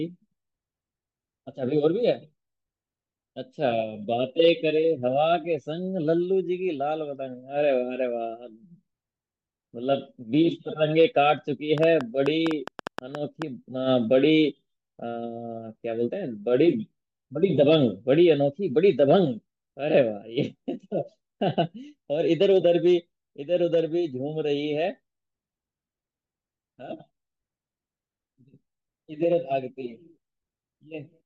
की अच्छा अभी और भी है अच्छा बातें करे हवा के संग लल्लू जी की लाल पतंग अरे वाह अरे वाह मतलब बीस पतंगे काट चुकी है बड़ी अनोखी अ, बड़ी आ, क्या बोलते हैं बड़ी बड़ी दबंग बड़ी अनोखी बड़ी दबंग अरे वाह ये तो और इधर उधर भी इधर उधर भी झूम रही है हाँ? इधर भागती है ये